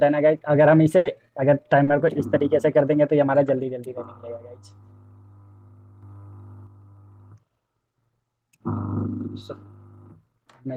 रहा है ना गाइज अगर हम इसे अगर टाइमर को इस तरीके से कर देंगे तो ये हमारा जल्दी जल्दी कर निकलेगा गाइज मैं इसे बंद कर